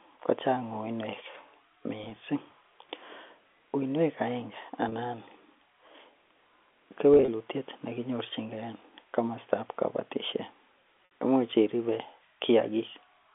kochang uinwek missing. Uinwek aenge anan kewelutiet nekinyorchike en kamastab kabatisiet ih imuch iribe kiagik